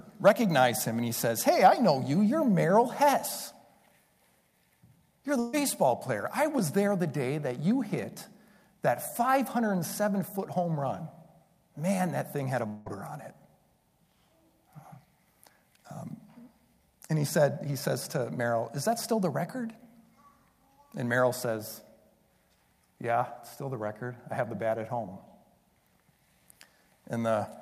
recognize him and he says, Hey, I know you. You're Merrill Hess. You're the baseball player. I was there the day that you hit that 507 foot home run. Man, that thing had a motor on it. Um, and he said, he says to Merrill, Is that still the record? And Merrill says, Yeah, it's still the record. I have the bat at home. And the